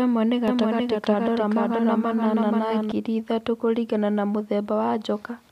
ĩmwe nĩ gatagatĩ ka ndora magana manana na ngirĩ ithatũ kũringana na mũthemba wa njoka.